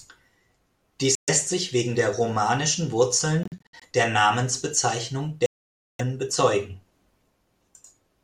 Dies lässt sich wegen der romanischen Wurzeln der Namensbezeichnung der Almen bezeugen.